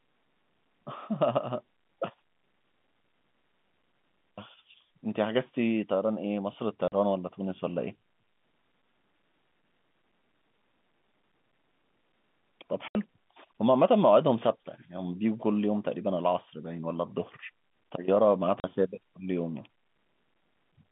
انت حجزتي طيران ايه مصر الطيران ولا تونس ولا ايه طب حلو هم عامه مواعيدهم ثابته يعني هم بيجوا كل يوم تقريبا العصر باين ولا الظهر طياره ميعادها ثابت كل يوم يعني